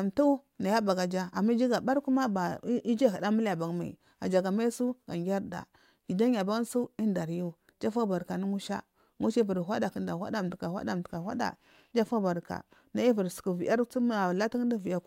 tuwo naya abuwo agaja naja ga mai su ga kyarda kuja gu abanku su uju afubarku anu musha musha uvir huda duku ahuda duku ahuda uju afubarka naya uviri suku vijirisu satun dowu viji